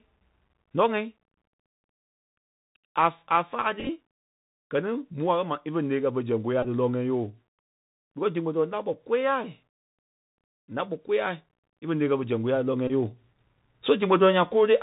ǹɔ́ ŋɛ́i. A- a- faâi tí gɛ ní mûu a kɛ̀ ma ífe ǹêi kɛ́ ve zɛŋ kôyaa ti lɔ́ ŋ́ɛi yooo. Because zegbe-tɔrɔŋ lá-gbɔ kôyaa. Ǹá-gbɔ kôyaa ífe ǹêi kɛ́ ve zɛŋ kôyaa ti lɔ́ ŋ́ɛi yooo. So zegbe-tɔrɔŋ nya gúro-tee